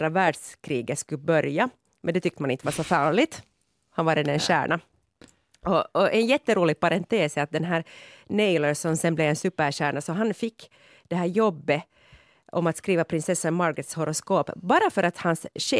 världskriget skulle börja. Men det tyckte man inte var så farligt. Han var redan en stjärna. Och, och, en jätterolig parentes är att den här Naylor som sen blev en superstjärna, så han fick det här jobbet om att skriva prinsessan Margarets horoskop bara för att hans